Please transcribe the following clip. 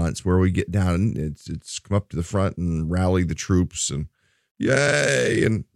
where we get down and it's it's come up to the front and rally the troops and yay and